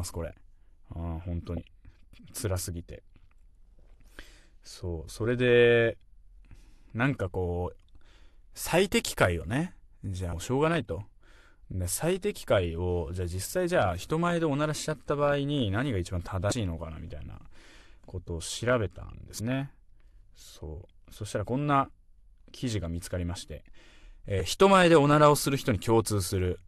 ます、これ。うん、本当に、辛すぎて。そう、それで、なんかこう、最適解をね、じゃうしょうがないと。最適解を、じゃあ実際じゃあ人前でおならしちゃった場合に何が一番正しいのかなみたいなことを調べたんですね。そう。そしたらこんな記事が見つかりまして、えー、人前でおならをする人に共通する、